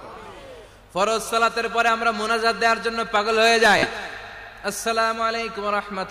ফরজ সালাতের পরে আমরা মোনাজাত দেওয়ার জন্য পাগল হয়ে যাই আসসালামু আলাইকুম